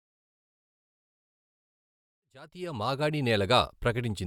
భారత ప్రభుత్వం రక్షిత జాతీయ మాగాణినేలగా ప్రకటించింది.